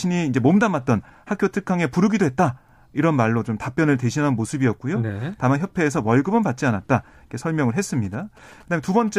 자신이 이제 몸담았던 학교 특강에 부르기도 했다. 이런 말로 좀 답변을 대신한 모습이었고요. 네. 다만 협회에서 월급은 받지 않았다. 이렇게 설명을 했습니다. 그다음에 두